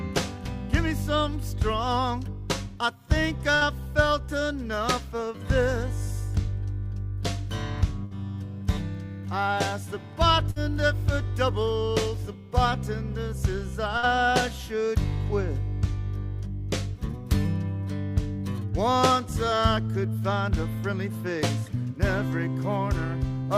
Give me some strong. I think I've felt enough of this. I asked the bartender for doubles. The bartender says I should quit. Once I could find a friendly face in every corner